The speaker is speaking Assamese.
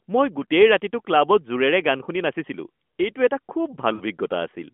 মই গোটেই ৰাতিটো ক্লাবত জোৰেৰে গান শুনি নাচিছিলোঁ। এইটো এটা খুব ভাল অভিজ্ঞতা আছিল।